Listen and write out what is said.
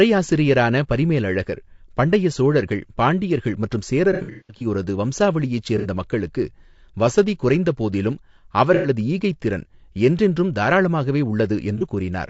உரையாசிரியரான பரிமேலழகர் 'பண்டைய சோழர்கள், பாண்டியர்கள் மற்றும் சேரர்கள் ஆகியோரது வம்சாவளியைச் சேர்ந்த மக்களுக்கு வசதி குறைந்த போதிலும் அவர்களது ஈகைத் திறன் என்றென்றும் தாராளமாகவே உள்ளது' என்று கூறினார்.